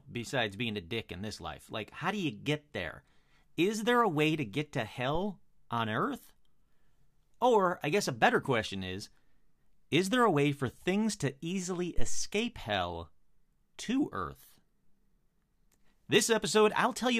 besides being a dick in this life, like, how do you get there? Is there a way to get to hell on earth? Or, I guess a better question is, is there a way for things to easily escape hell to Earth. This episode, I'll tell you